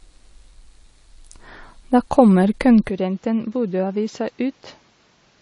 Da kommer konkurrenten Bodøavisa ut.